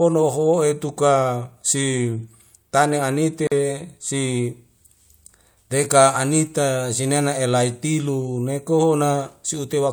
hono ho'e tuka si tane anite si teka anita sine nea'ana elai tilu nekoho na siute waka